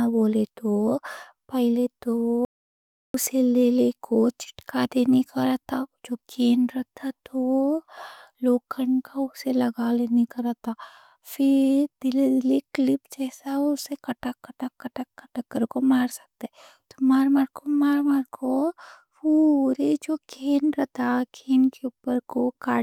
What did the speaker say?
بولے تو پہلے تو اسے لیلے کو چٹکا دینے کا رہتا۔ جو کین رہتا تو لوکن کا اسے لگا لینے کا رہتا۔ پھر دلے دلے کلپ جیسا اسے کٹک کٹک کٹک کٹک کرکو مار سکتے، مار مار کو مار مار کو، پورے جو کین رہتا کین کے اوپر کو کاٹ